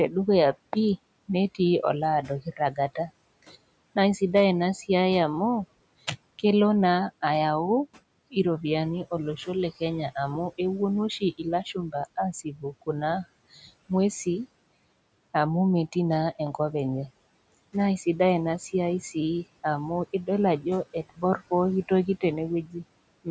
te dukuya pii netii olaado kiragata, naisidai ena siai amu, kelo naa ayau iropiani olosho le Kenya amu epuonu oshi ilashumba aasipu Kuna ng'uesi, amu metii naa enkop enye, naa sidai ena siai sii amu idol ajo ebor pooki toki tenewueji,